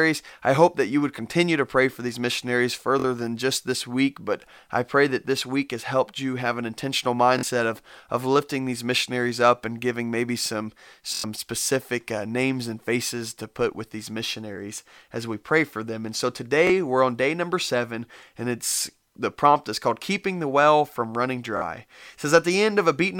I hope that you would continue to pray for these missionaries further than just this week, but I pray that this week has helped you have an intentional mindset of, of lifting these missionaries up and giving maybe some, some specific uh, names and faces to put with these missionaries as we pray for them. And so today, we're on day number seven, and it's the prompt is called Keeping the Well from Running Dry. It says at the end of a beaten